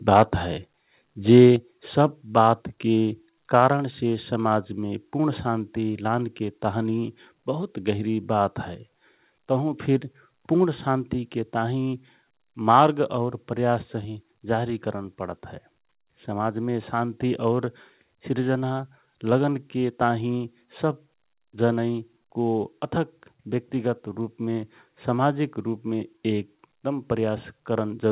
बात हए। जे सब बात के कारण से समाज में पूर्ण शांति लानके ताँहनि बहुत गहरी बात हए तहु फिर पूर्ण शांति के ताँहि मार्ग और प्रयास चहि जारी करन पडहए । समाज में शांति और सृजन, लानके ताँहि सब जनइ को अथक व्यक्तिगत रूप में सामाजिक रूप मे एक दम प्रयास करन